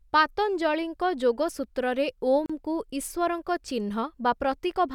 ପାତଞ୍ଜଳିଙ୍କ ଯୋଗସୂତ୍ରରେ ଓମ୍ କୁ ଈଶ୍ଵରଙ୍କ ଚିହ୍ନ ବା ପ୍ରତୀକ